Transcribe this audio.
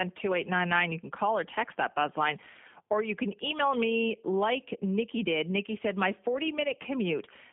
2899. You can call or text that buzz line, or you can email me like Nikki did. Nikki said, My 40 minute commute